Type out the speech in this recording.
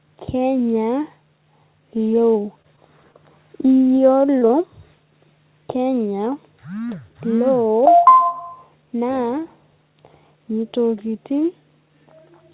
Kenya law. Iyiolo Kenya law, naa intokiting